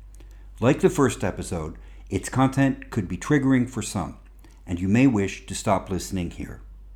Like the first episode, its content could be triggering for some, and you may wish to stop listening here.